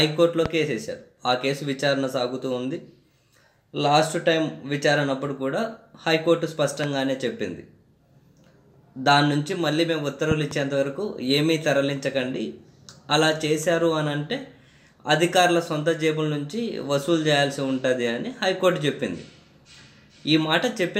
హైకోర్టులో కేసు వేశారు ఆ కేసు విచారణ సాగుతూ ఉంది లాస్ట్ టైం విచారణ అప్పుడు కూడా హైకోర్టు స్పష్టంగానే చెప్పింది దాని నుంచి మళ్ళీ మేము ఉత్తర్వులు ఇచ్చేంత వరకు ఏమీ తరలించకండి అలా చేశారు అని అంటే అధికారుల సొంత జేబుల నుంచి వసూలు చేయాల్సి ఉంటుంది అని హైకోర్టు చెప్పింది ఈ మాట చెప్పిన